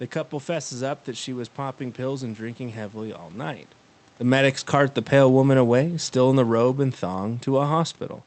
The couple fesses up that she was popping pills and drinking heavily all night. The medics cart the pale woman away, still in the robe and thong, to a hospital.